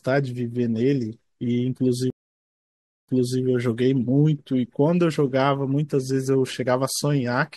de viver nele, e inclusive eu joguei muito, e quando eu jogava, muitas vezes eu chegava a sonhar que